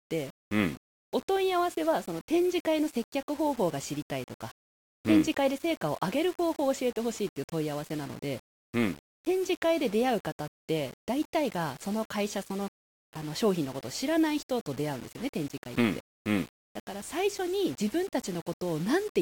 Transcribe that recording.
て、うんお問い合わせはその展示会の接客方法が知りたいとか展示会で成果を上げる方法を教えてほしいっていう問い合わせなので、うん、展示会で出会う方って大体がその会社そのあの商品のことを知らない人と出会うんですよね展示会って、うんうん、だから最初に自分たちのことを何て